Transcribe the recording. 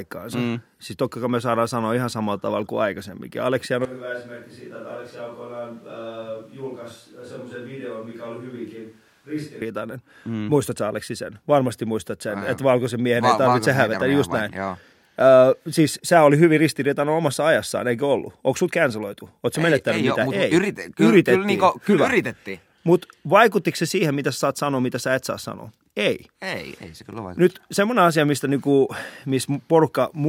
paikkaansa. Mm. Siis toki me saadaan sanoa ihan samalla tavalla kuin aikaisemminkin. Aleksi on hyvä esimerkki siitä, että Aleksi alkoinaan äh, julkaisi semmoisen videon, mikä oli hyvinkin ristiriitainen. Mm. Muistatko Aleksi sen? Varmasti muistat sen, Aion. että valkoisen miehen Va- ei tarvitse hävetä. Just näin. Öö, siis sä oli hyvin ristiriitainen omassa ajassaan, eikö ollut? Onko sut canceloitu? Oletko menettänyt ei, ei mitään? Ole, ei, yrite, kyllä, Kyllä, niin kuin, kyllä yritettiin. Mutta vaikuttiko se siihen, mitä sä saat sanoa, mitä sä et saa sanoa? Ei. Ei, ei se kyllä vaikuta. Nyt semmoinen asia, mistä niinku, missä porukka